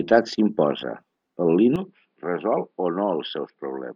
s'imposa: el Linux resol o no els seus problemes?